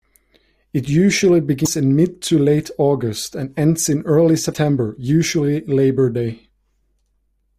It usually begins in mid-to-late August, and ends in early September, usually Labour Day.